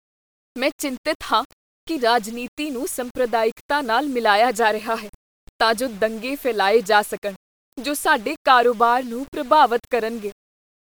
ਮੈਂ ਚਿੰਤਤ ਹਾਂ ਕੀ ਰਾਜਨੀਤੀ ਨੂੰ ਸੰਪਰਦਾਇਕਤਾ ਨਾਲ ਮਿਲਾਇਆ ਜਾ ਰਿਹਾ ਹੈ ਤਾਂ ਜੋ ਦੰਗੇ ਫੈਲਾਏ ਜਾ ਸਕਣ ਜੋ ਸਾਡੇ ਕਾਰੋਬਾਰ ਨੂੰ ਪ੍ਰਭਾਵਤ ਕਰਨਗੇ।